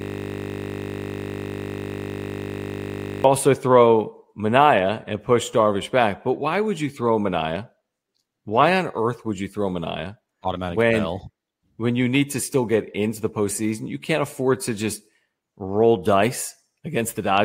also throw Manaea and push Darvish back, but why would you throw Manaea? Why on earth would you throw Manaea? Automatic when, bell when you need to still get into the postseason, you can't afford to just roll dice against the